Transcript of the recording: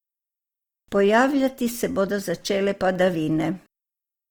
Pojavljati se bodo začele padavine.